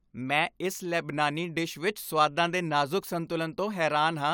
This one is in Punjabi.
ਮੈਂ ਇਸ ਲੇਬਨਾਨੀ ਡਿਸ਼ ਵਿੱਚ ਸੁਆਦਾਂ ਦੇ ਨਾਜ਼ੁਕ ਸੰਤੁਲਨ ਤੋਂ ਹੈਰਾਨ ਹਾਂ।